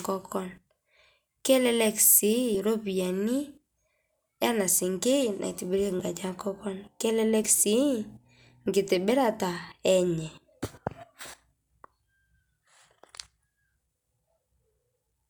nkokoon. Kelelek sii ropiani ena sieng'ei naitibirieki nkaaji e nkokoon. Kelelek sii nkitibiraata enye.